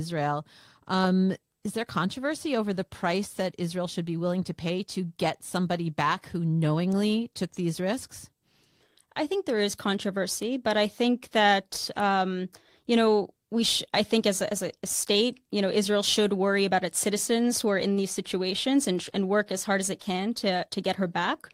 Israel. Um, is there controversy over the price that Israel should be willing to pay to get somebody back who knowingly took these risks? I think there is controversy, but I think that um, you know we sh- I think as a, as a state, you know, Israel should worry about its citizens who are in these situations and, and work as hard as it can to to get her back.